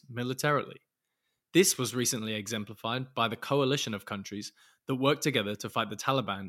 militarily. This was recently exemplified by the coalition of countries that worked together to fight the Taliban